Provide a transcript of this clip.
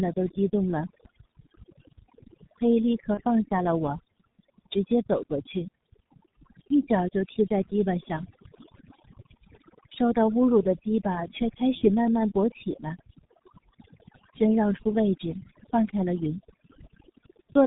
了都激动了。黑立刻放下了我，直接走过去，一脚就踢在鸡巴上。受到侮辱的鸡巴却开始慢慢勃起了，轩让出位置，放开了云，坐